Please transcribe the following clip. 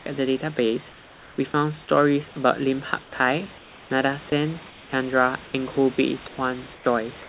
At The Database We found stories about Lim Hak Tai Nadasen Chandra and Koh Bee Tuan Joyce